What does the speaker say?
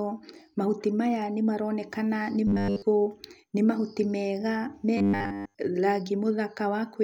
Mahuti maya nĩmaronekana nĩ maigũ, nĩ mahuti mega mena rangi mũthaka wa